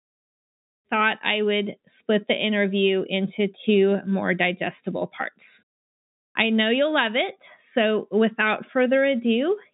that I thought I would split the interview into two more digestible parts. I know you'll love it, so without further ado,